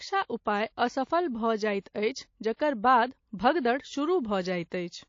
उपाय असफल भऽ जाइत अछि जकर बाद भगदड़ शुरू भऽ जाइत अछि।